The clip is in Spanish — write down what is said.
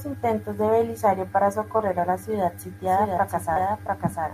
intentos de Belisario para socorrer a la ciudad sitiada fracasaron.